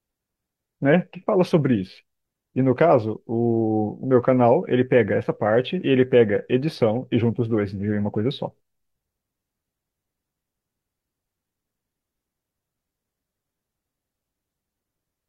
né, que fala sobre isso. E no caso, o, o meu canal, ele pega essa parte e ele pega edição e junta os dois em uma coisa só.